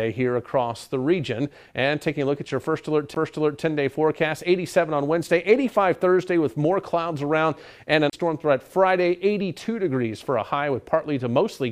here across the region. And taking a look at your first alert 10 day forecast 87 on Wednesday, 85 Thursday with more clouds around and an storm threat Friday, 82 degrees for a high with partly to mostly